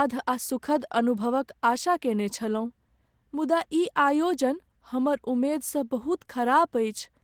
आ सुखद अनुभवक आशा कयने छलहुँ, मुदा ई आयोजन हमर उमेद सँ बहुत खराब अछि,